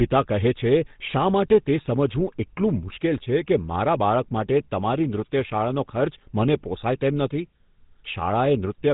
પિતા કહે છે, શા માટે તે સમજવું એટલું મુશ્કેલ છે કે મારા બાળક માટે તમારી નૃત્ય શાળાનો ખર્ચ મને પોસાય તેમ નથી? શાળાએ નૃત્ય